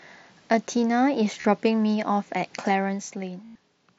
Athena is dropping me off at Clarence Lane